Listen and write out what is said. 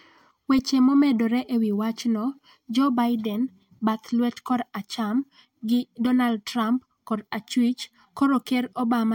weche momedore e wi wachno. Joe Biden (bath lwet koracham) gi Donald Trump (kora chwich) ' koro Ker Obama